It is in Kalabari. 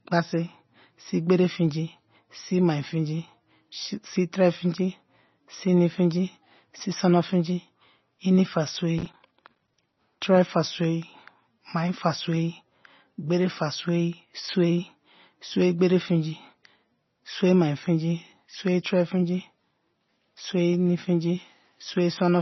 si gbere finji, si mai finji, si trei finji, si ini finji, si sono finji, ini fa swei, trei fa swei, maifa swei gbere fa swei, swei, swei, gbere finji, swei mai finji, swei trei finji swei ini finji, swei sono